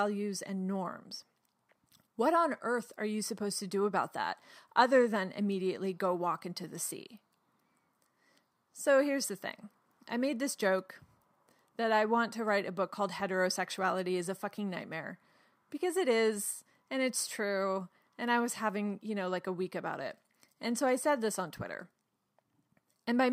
values and norms. What on earth are you supposed to do about that other than immediately go walk into the sea? So here's the thing I made this joke that I want to write a book called Heterosexuality is a Fucking Nightmare because it is, and it's true, and I was having, you know, like a week about it. And so I said this on Twitter. And by